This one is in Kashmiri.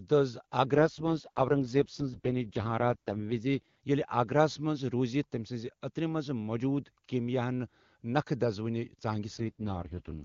دٔز آگراہَس منٛز اورنگ زیب سٕنز بٮ۪نہِ جہاں آرا تَمہِ وزِ ییٚلہِ آگراہَس منٛز روٗزِتھ تٔمۍ سٕنزِ عطرِ منز موُجوُد كیمِیاہن نكھیہ دزوٕنہِ ژانگہِ سٕتۍ نار ہِیوتُن ۔